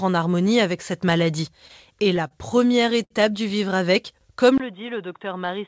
en harmonie avec cette maladie. Et la première étape du vivre avec, comme le dit le docteur Marie Secarelli,